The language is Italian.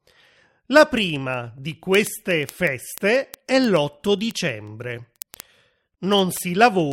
la prima di queste feste è l'8 dicembre. Non si